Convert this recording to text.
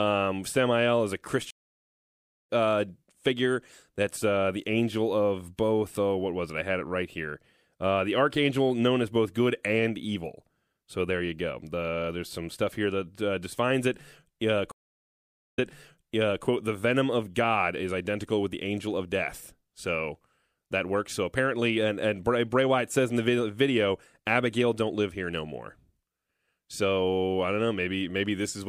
Um, Samael is a Christian uh, figure that's uh, the angel of both. Oh, what was it? I had it right here. Uh, the archangel known as both good and evil. So there you go. The, there's some stuff here that uh, defines it. Uh, quote, the venom of God is identical with the angel of death. So that works. So apparently, and, and Bray, Bray Wyatt says in the video, Abigail don't live here no more. So I don't know. Maybe maybe this is